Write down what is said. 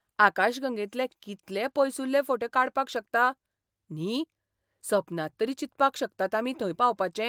आकाशगंगेतले कितले पयसुल्ले फोटे काडपाक शकता, न्ही. सपनांत तरी चिंतपाक शकतात आमी थंय पावपाचें!